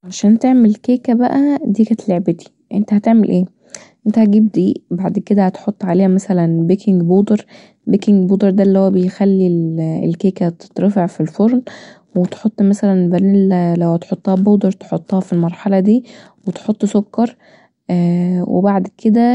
عشان تعمل كيكة بقي دي كانت لعبتي انت هتعمل ايه، انت هتحيب دقيق، بعد كدا هتحط عليها بيكينج باودر دا اللي بيخلي الكيكه تترفع في الفرن وتحط مثلا فانيلا لو هتحطها باودر تحطها في المرحله دي وتحط سكر وبعد كدا